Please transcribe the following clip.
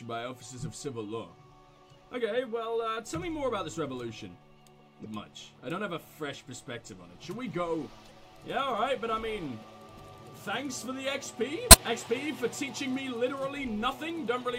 by officers of civil law. Okay, well, uh, tell me more about this revolution. much. I don't have a fresh perspective on it. Should we go? Yeah, alright, but I mean... Thanks for the XP? XP for teaching me literally nothing? Don't really